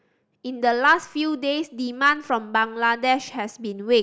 in the last few days demand from Bangladesh has been